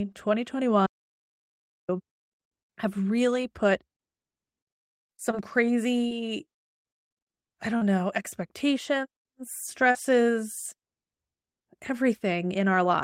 2021, have really put some crazy, I don't know, expectations, stresses, everything in our